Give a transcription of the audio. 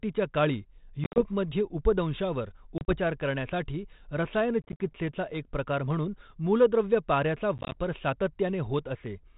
काळी युरोपमध्ये उपदंशावर उपचार करण्यासाठी, रसायनचिकित्सेचा एक प्रकार म्हणून मूलद्रव्य पाऱ्याचा वापर सातत्याने होत असे